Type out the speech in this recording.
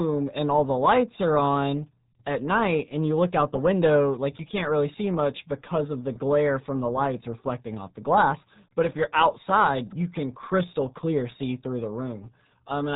and all the lights are on at night and you look out the window like you can't really see much because of the glare from the lights reflecting off the glass but if you're outside you can crystal clear see through the room um, and